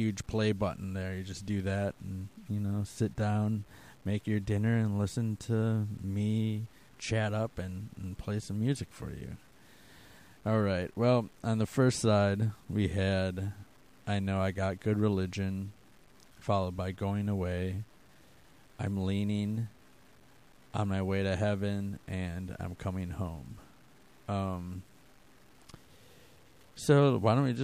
huge play button there. You just do that, and you know, sit down, make your dinner, and listen to me chat up and, and play some music for you. All right. Well, on the first side, we had I Know I Got Good Religion followed by going away. I'm leaning on my way to heaven and I'm coming home. Um, so why don't we